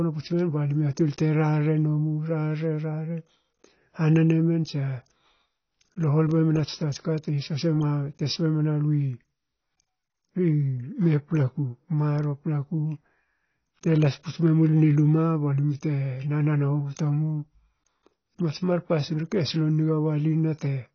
gno puts memen ba limua tol te rarre nomu rarre. rarre. rarre. hanan emen tsale hol be men ats toats kate sbemen alui bi bi me paplaku. marro paplaku bte las mulin i luma balimte na nan hobto nomu. Mats mar pasin rke slon niga balinna te